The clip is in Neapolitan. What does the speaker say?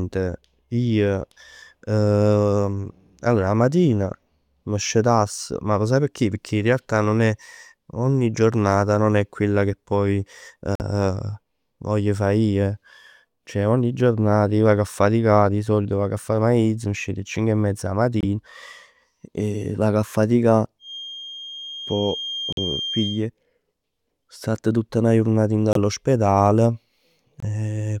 ij, allor 'a matin m' scetass, ma lo sai perchè? Perchè in realtà ogni giornata non è quella che poi voglio fa ij. Ceh ogni giornata ij vag 'a faticà di solito. M'aiz, m' scet 'e cinc 'e mezz 'a matin e vag a faticà, pò pigl, statt tutt 'na jurnat dint 'a l'ospedal. Eh,